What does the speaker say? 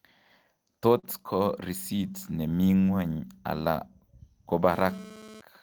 Tot koo risit nemii ng'weny ala kobarak